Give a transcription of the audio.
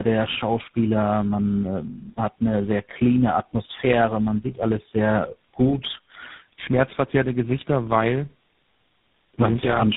der Schauspieler. Man äh, hat eine sehr cleane Atmosphäre. Man sieht alles sehr gut. Schmerzverzerrte Gesichter, weil weil es ja